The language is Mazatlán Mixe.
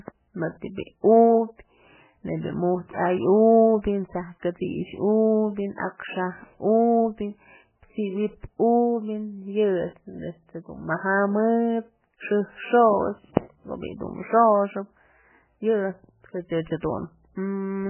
mët yë bi'i ubyë nebyë yë mujtyay ubyë, t'sajk kësix ubyën, akxäj ubyën, t'si wip ubyën yë este dun maja'a mëd xëjk xo'ox ko'o bi'i dun xoxëp yë ëxh jëdun